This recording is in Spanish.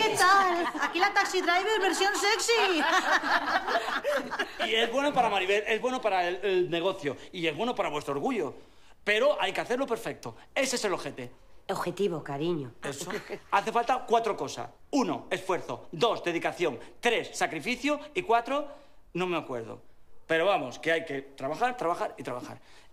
¿Qué tal? Aquí la Taxi Driver versión sexy. Y es bueno para Maribel, es bueno para el, el negocio y es bueno para vuestro orgullo. Pero hay que hacerlo perfecto. Ese es el ojete. Objetivo, cariño. Eso. Hace falta cuatro cosas. Uno, esfuerzo. Dos, dedicación. Tres, sacrificio. Y cuatro, no me acuerdo. Pero vamos, que hay que trabajar, trabajar y trabajar.